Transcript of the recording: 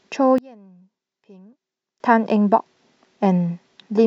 Chow Yian Ping Tan Eng Bock and